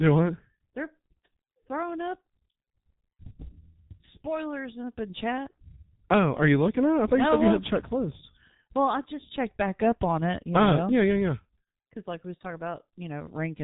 They're what? They're throwing up spoilers up in chat. Oh, are you looking at? it? I thought you said you had chat closed. Well, I just checked back up on it, you Oh, know, yeah, yeah, yeah, because like we was talking about, you know, ranking